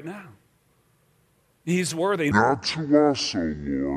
now. He's worthy, not to us, O oh Lord,